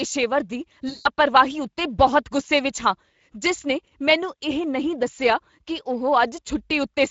ਪੇਸ਼ੇਵਰ ਦੀ ਲਾਪਰਵਾਹੀ ਉੱਤੇ ਬਹੁਤ ਗੁੱਸੇ ਵਿੱਚ ਹਾਂ ਜਿਸ ਨੇ ਮੈਨੂੰ ਇਹ ਨਹੀਂ ਦੱਸਿਆ ਕੀ ਉਹ ਅੱਜ ਛੁੱਟੀ ਉੱਤੇ